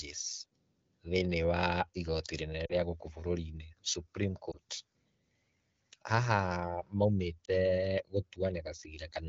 thĩiniĩ wa igoti rĩnene rĩa gũkũ bũrũri-inĩ, Supreme Court. Haha maumĩte gũtuanĩra cira kana